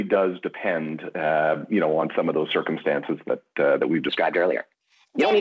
does depend, uh, you know, on some of those circumstances that uh, that we've described earlier. You Dan, don't need to give them a lie